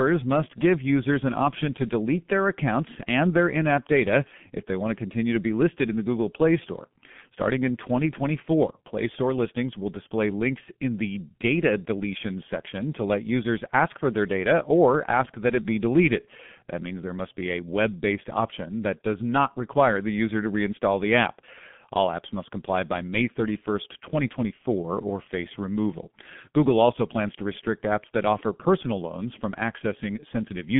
must give users an option to delete their accounts and their in app data if they want to continue to be listed in the Google Play Store. Starting in 2024, Play Store listings will display links in the data deletion section to let users ask for their data or ask that it be deleted. That means there must be a web based option that does not require the user to reinstall the app. All apps must comply by May 31st, 2024, or face removal. Google also plans to restrict apps that offer personal loans from accessing sensitive